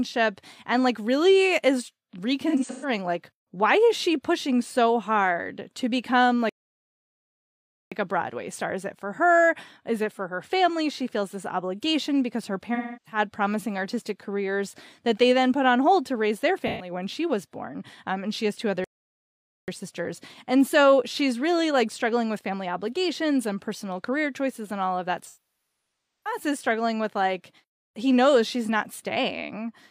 and like really is reconsidering like why is she pushing so hard to become like a Broadway star? Is it for her? Is it for her family? She feels this obligation because her parents had promising artistic careers that they then put on hold to raise their family when she was born. Um, and she has two other sisters. And so she's really like struggling with family obligations and personal career choices and all of that is struggling with like, he knows she's not staying